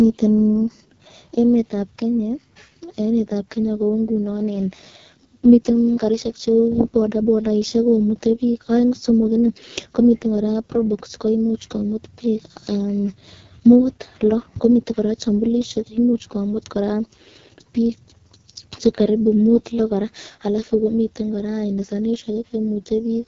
chemiten emetab Kenya, kou ngunon, miten karishek cheu bodabodaishek komute bik aeng ,somok, miten koraa brobox imuch kout bik 5 ,6 miten koraa chambulisyek imuch komut koraa bik 5,6 koraa alafu miten koraa nisanisyek imute bik